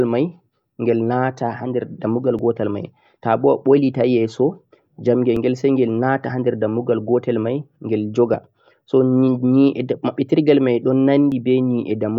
mei gel naata hander dammugal gotal mei toh a mbuwa boilita yeso jamgel gel sai gel naata hander dammugal gotal mei gel joga so nyi'e mabbutirgel mei don naangi be nyi'e